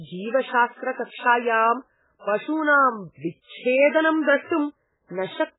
जीवशास्त्रकक्षायां पशूनां विच्छेदनं द्रष्टुं न